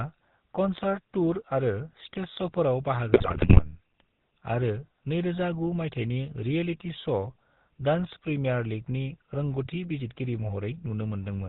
concert tour आरो stage show फोराव बाहागो लादोंमोन, आरो 2009 माइथायनि रियलिटी श' डांस प्रीमियर लीगनि रोंगथि बिजितगिरि महरै नुनो मोनदोंमोन